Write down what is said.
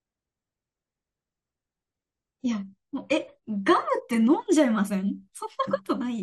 いや、もう、え、ガムって飲んじゃいませんそんなことない